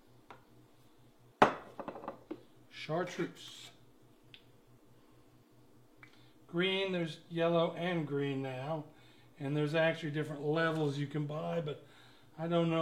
Chartreuse. Green, there's yellow and green now. And there's actually different levels you can buy, but I don't know